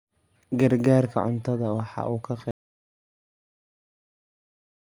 Gargaarka cuntadu waxa uu ka qayb